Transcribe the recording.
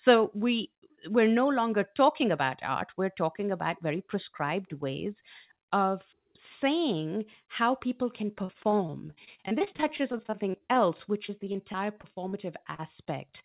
so we we're no longer talking about art we're talking about very prescribed ways of saying how people can perform. And this touches on something else, which is the entire performative aspect